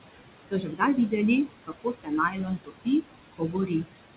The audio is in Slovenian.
Ste že kdaj videli, kako se najlon topi, ko gori?